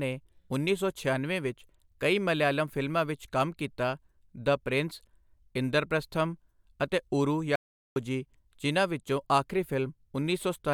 ਨੇ ਉੱਨੀ ਸੌ ਛਿਆਨਵੇਂ ਵਿੱਚ ਕਈ ਮਲਿਆਲਮ ਫਿਲਮਾਂ ਵਿੱਚ ਕੰਮ ਕੀਤਾ, 'ਦ ਪ੍ਰਿੰਸ', 'ਇੰਦਰਪ੍ਰਸਥਮ' ਅਤੇ 'ਓਰੂ ਯਾਤਰਾਮੋਝੀ', ਜਿਨ੍ਹਾਂ ਵਿੱਚੋਂ ਆਖਰੀ ਫਿਲਮ ਉੱਨੀ ਸੌ